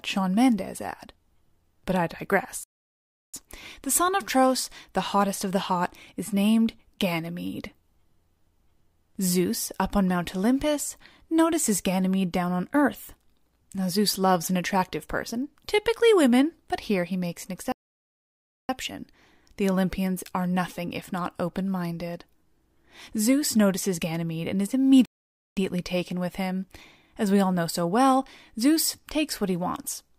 Shawn Mendes ad. But I digress. The son of Tros, the hottest of the hot, is named Ganymede. Zeus, up on Mount Olympus, notices Ganymede down on Earth. Now, Zeus loves an attractive person, typically women, but here he makes an exception. The Olympians are nothing if not open minded. Zeus notices Ganymede and is immediately taken with him, as we all know so well, Zeus takes what he wants.